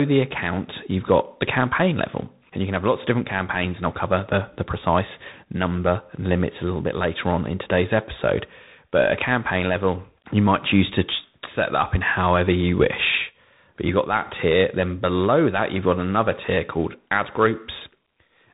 the account, you've got the campaign level. And you can have lots of different campaigns, and I'll cover the, the precise number and limits a little bit later on in today's episode. But a campaign level, you might choose to set that up in however you wish. But you've got that tier. Then below that, you've got another tier called ad groups.